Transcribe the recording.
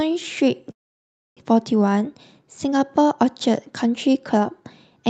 Street forty one Singapore Orchid Country Club